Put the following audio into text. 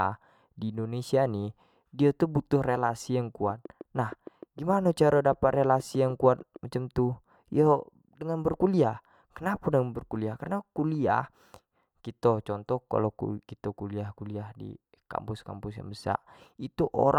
di indonesia ni dio butuh relasi yang kuat nah gimano caro mendapatkan relasi yang kuat, macam tu yo dengan berkuliah, kenapo dalam bentuk kuliah, kareno kuliah contoh kalau kito-kito kuliah di kampus-kampus yang besak itu orang